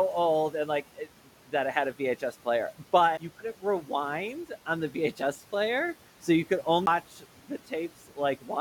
old and like it, that it had a VHS player, but you couldn't rewind on the VHS player, so you could only watch the tapes like